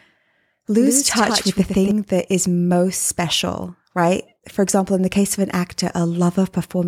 lose touch with the thing that is most special, right? For example, in the case of an actor, a love of performing,